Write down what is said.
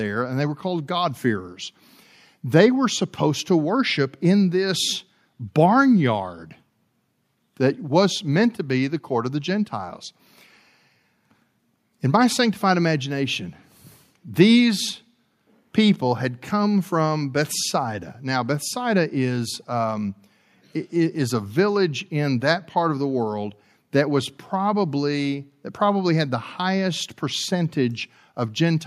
there, and they were called God-fearers. They were supposed to worship in this barnyard that was meant to be the court of the Gentiles. In my sanctified imagination, these people had come from Bethsaida. Now, Bethsaida is, um, is a village in that part of the world that was probably that probably had the highest percentage of